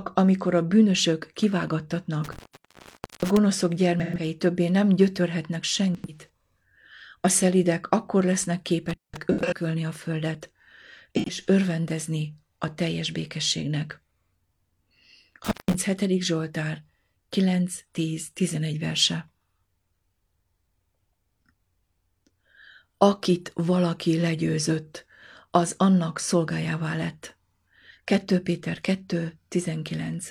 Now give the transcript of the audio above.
amikor a bűnösök kivágattatnak, gonoszok gyermekei többé nem gyötörhetnek senkit, a szelidek akkor lesznek képesek örökölni a földet, és örvendezni a teljes békességnek. 37. Zsoltár 9-10-11 verse Akit valaki legyőzött, az annak szolgájává lett. 2 Péter 2, 19